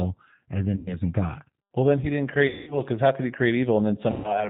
and then isn't God. Well, then he didn't create because how could he create evil and then somehow of